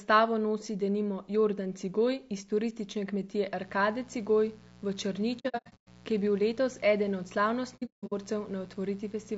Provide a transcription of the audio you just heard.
zastavo nosi denimo Jordan Cigoj iz turistične kmetije Arkade Cigoj v Črničah, ki je bil letos eden od slavnostnih govorcev na otvoritvi